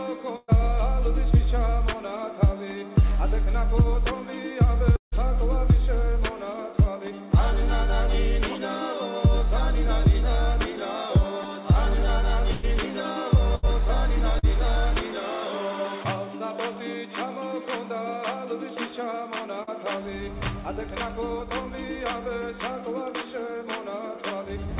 სამო კონდა ალვის ჩამონა თავი ადეკნაკო ტომი აბე საყვარი შემონა თავი